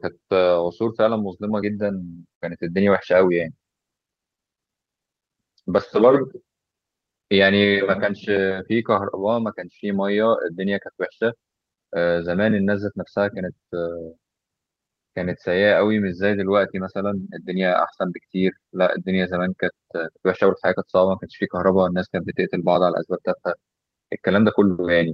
كانت عصور فعلا مظلمه جدا كانت الدنيا وحشه قوي يعني بس برضه يعني ما كانش في كهرباء ما كانش في ميه الدنيا كانت وحشه آه، زمان الناس ذات نفسها كانت كانت سيئه قوي مش زي دلوقتي مثلا الدنيا احسن بكتير لا الدنيا زمان كانت وحشه والحياه كانت صعبه ما كانش في كهرباء الناس كانت بتقتل بعض على اسباب تافهه الكلام ده كله يعني